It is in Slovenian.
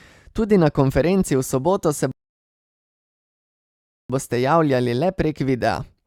Tudi na konferenci v soboto se boste javljali le prek videa.